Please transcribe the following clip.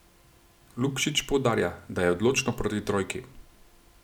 Lukšič poudarja, da je odločno proti trojki.